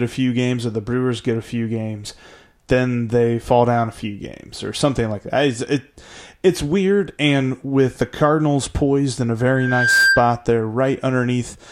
a few games or the Brewers get a few games, then they fall down a few games or something like that. It's, it, it's weird, and with the Cardinals poised in a very nice spot, there right underneath